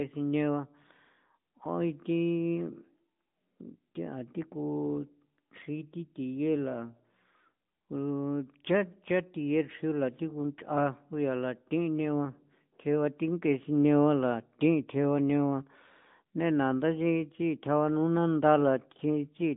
sine ba jai thi a thi ku xrji thi thiye la ro cha cha thiye xrila thigu nch'a nguya la thi neba thje ba think'e sine ba la thi thje ba ne ba nena ndaxi sithja ba nunanda la chichithja